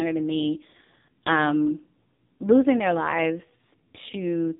than me um, losing their lives to